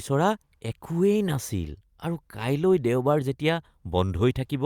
বিচৰা একোৱেই নাছিল আৰু কাইলৈ দেওবাৰ যেতিয়া বন্ধই থাকিব।